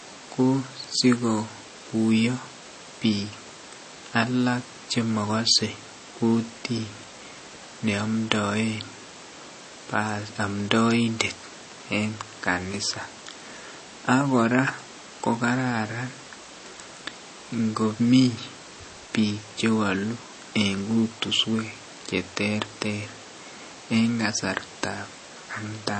ko sikokuyo biik alak chemakosei kutit neomdoen omdoindet eng' kanisa ak kora ko kararan kokararan ngomi biik chewolu eng' kutuswek cheterter eng' kasartaab amdaet